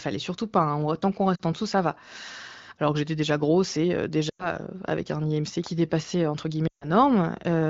fallait surtout pas, hein. tant qu'on reste en dessous, ça va. Alors que j'étais déjà grosse et déjà avec un IMC qui dépassait entre guillemets norme,